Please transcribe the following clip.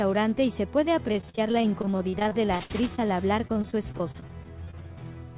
restaurante y se puede apreciar la incomodidad de la actriz al hablar con su esposo.